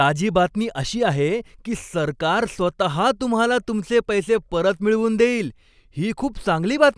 ताजी बातमी अशी आहे की सरकार स्वतहा तुम्हाला तुमचे पैसे परत मिळवून देईल. ही खूप चांगली बातमी